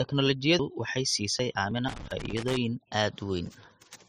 Tignoolajiyadu waxay siisay Aamina faa'iidooyin aad u weyn.